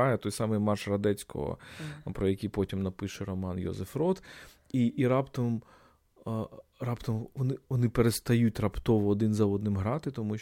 той самий марш Радецького, про який потім напише Роман Йозеф Рот, і, і раптом раптом вони вони перестають раптово один за одним грати, тому